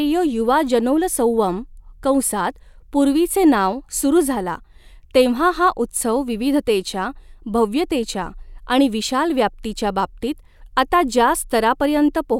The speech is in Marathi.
युवाजनोलसंवम, कंसात पूर्वीचे नाव सुरू झाला, तेव्हा हा उत्सव विविधतेच्या, भव्यतेच्या आणि विशाल व्याप्तीच्या बाबतीत आता ज्या स्तरापर्यंत